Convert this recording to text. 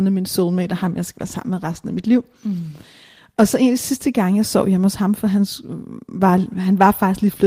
min soulmate, og ham jeg skal være sammen med resten af mit liv. Mm. Og så en af de sidste gang, jeg sov hjemme hos ham, for han øh, var, han var faktisk lige flyttet